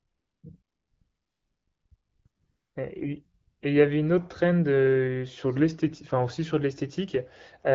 Euh, Et et il y avait une autre trend euh, sur de l'esthétique, enfin aussi sur de l'esthétique, euh,